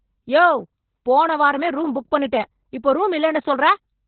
யோவ், போன வாரமே room book பண்ணிட்டேன், இப்போ ரூம் இல்லேண்ணு சொல்ற.